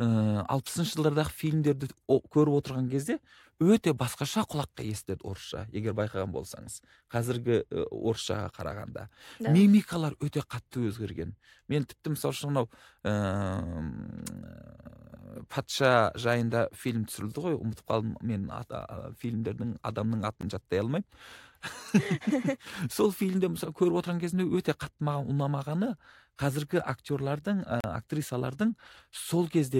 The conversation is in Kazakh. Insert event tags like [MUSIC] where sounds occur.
ыыы алпысыншы жылдардағы фильмдерді көріп отырған кезде өте басқаша құлаққа естіледі орысша егер байқаған болсаңыз қазіргі орысшаға қарағанда да. мимикалар өте қатты өзгерген мен тіпті мысалы үшін ә, патша жайында фильм түсірілді ғой ұмытып қалдым мен ата, фильмдердің адамның атын жаттай алмаймын [LAUGHS] сол фильмде мысалы көріп отырған кезімде өте қатты маған ұнамағаны қазіргі актерлардың ә, актрисалардың сол кездегі